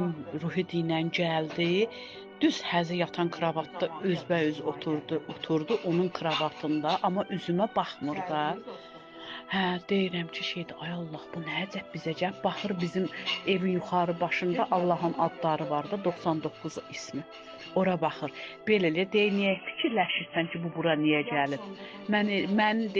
Ruhidi ilə gəldi. Düz həzi yatan kravatda özbəöz oturdu, oturdu onun kravatında, amma üzümə baxmır da. Hə, deyirəm ki, şeydir. Ay Allah, bu nə əcəb bizəcə. Baxır bizim evin yuxarı başında Allahın adları var da 99 ismi. Ora baxır. Belələ deyir, niyə fikirləşirsən ki, bu bura niyə gəlib? Mən mən